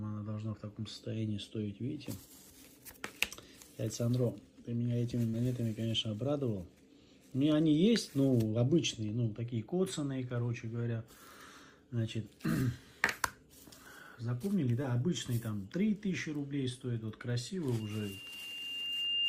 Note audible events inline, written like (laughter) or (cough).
она должна в таком состоянии стоить, видите? дядя Сандро, ты меня этими монетами, конечно, обрадовал. У меня они есть, ну, обычные, ну, такие коцанные, короче говоря. Значит, (clears throat) запомнили, да, обычный там 3000 рублей стоит, вот красиво уже.